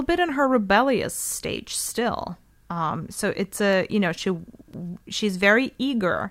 bit in her rebellious stage still. Um, so it's a you know she she's very eager